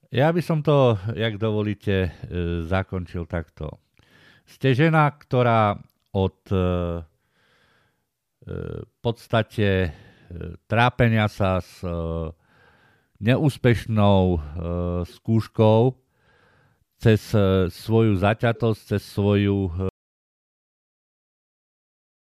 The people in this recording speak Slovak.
Ja by som to, jak dovolíte, e, zakončil takto. Ste žena, ktorá od e, e, podstate trápenia sa s neúspešnou skúškou cez svoju zaťatosť, cez svoju